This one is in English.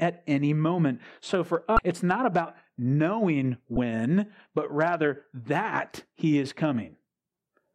at any moment. So for it's not about knowing when, but rather that he is coming